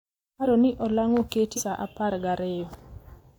ni olang' oketi sa apar gariyo